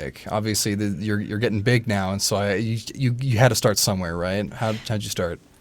Obviously, the, you're you're getting big now, and so I, you, you you had to start somewhere, right? How how'd you start?